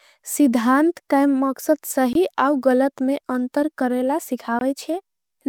सिधान्त के मकसद सही। आउ गलत में अंतर करेला सिखावेचे